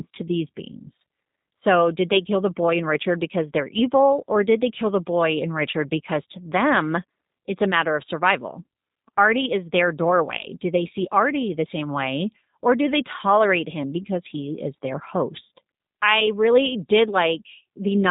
to these beings. So, did they kill the boy and Richard because they're evil, or did they kill the boy and Richard because to them it's a matter of survival? Artie is their doorway. Do they see Artie the same way, or do they tolerate him because he is their host? I really did like the